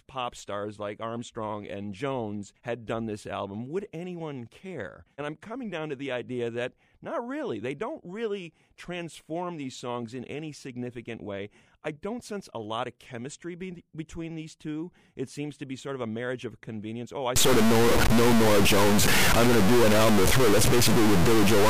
pop stars like Armstrong and Jones had done this album, would anyone care? And I'm coming down to the idea that not really. They don't really transform these songs in any significant way. I don't sense a lot of chemistry be- between these two. It seems to be sort of a marriage of convenience. Oh, I sort of know, know Norah Jones. I'm going to do an album with her. That's basically what Billie Joe